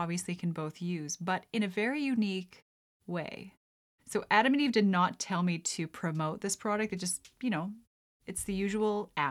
obviously can both use, but in a very unique way. So Adam and Eve did not tell me to promote this product. It just, you know, it's the usual